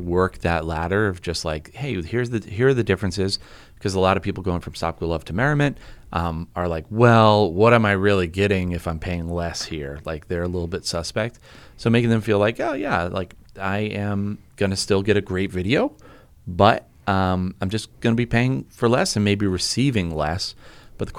work that ladder of just like, hey, here's the here are the differences, because a lot of people going from Stop Go Love to merriment um, are like, well, what am I really getting if I'm paying less here? Like they're a little bit suspect, so making them feel like, oh yeah, like I am gonna still get a great video, but um, I'm just going to be paying for less and maybe receiving less, but the